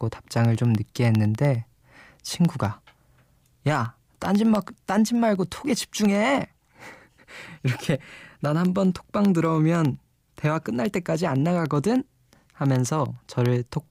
답장을 좀 늦게 했는데 친구가 야, 딴짓, 마, 딴짓 말고 톡에 집중해! 이렇게 난 한번 톡방 들어오면 대화 끝날 때까지 안 나가거든 하면서 저를 톡방